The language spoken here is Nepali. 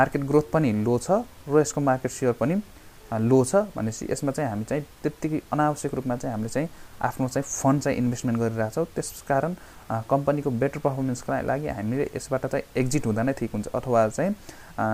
मार्केट ग्रोथ पनि लो छ र यसको मार्केट सेयर पनि लो छ भनेपछि यसमा चाहिँ हामी चाहिँ त्यत्तिकै अनावश्यक रूपमा चाहिँ हामीले चाहिँ आफ्नो चाहिँ फन्ड चाहिँ इन्भेस्टमेन्ट गरिरहेछौँ त्यस कारण कम्पनीको बेटर पर्फर्मेन्सको लागि हामीले यसबाट चाहिँ एक्जिट हुँदा नै ठिक हुन्छ अथवा